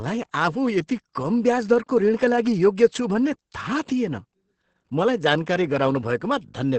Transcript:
मलाई आफू यति कम ब्याज दरको ऋणका लागि योग्य छु भन्ने थाहा थिएन। मलाई जानकारी गराउनुभएकोमा धन्यवाद,